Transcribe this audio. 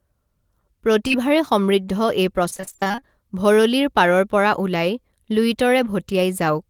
প্ৰতিভাৰে সমৃদ্ধ এই প্ৰচেষ্টা ভৰলীৰ পাৰৰ পৰা ওলাই লুইতৰে ভটিয়াই যাওঁক